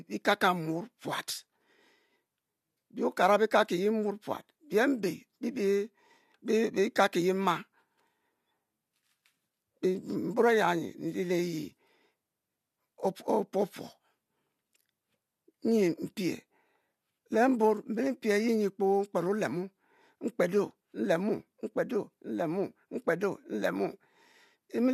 e ka ka moun puat, bi-okara bi-kaki yemour puat, bie mbe, bibi bikakiye nmang mbor aya nyi, nri leyi opuopuo, nyi mpie, lembon mmilipie eyi kpoo, mkper olemo mkpedo ilemo mkpedo nlemo mkpedo nlemo,